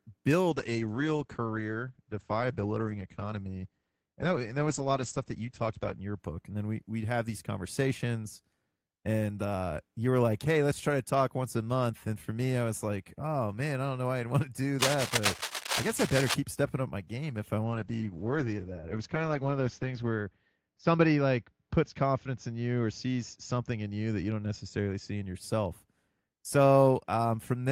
build a real career, defy a belittling economy, and that, and that was a lot of stuff that you talked about in your book. And then we we'd have these conversations, and uh, you were like, "Hey, let's try to talk once a month." And for me, I was like, "Oh man, I don't know why I'd want to do that, but." I guess I better keep stepping up my game if I want to be worthy of that. It was kind of like one of those things where somebody like puts confidence in you or sees something in you that you don't necessarily see in yourself. So um, from